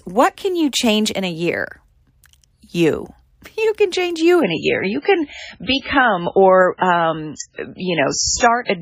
What can you change in a year? You you can change you in a year. You can become or, um, you know, start a